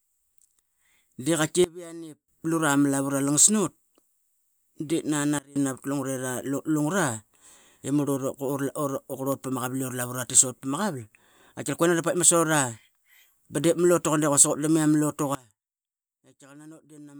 deqativiani lura ama lavu ralangasnaut de nanari navat lungurera navat lungura I mut I qurot pama qaval I uralavu ratit sot pamaquval qataqar que nanirapaitmat sora ba dep malotuqa de quasik utdram I ama lotuqa. Qatiqit nanot ama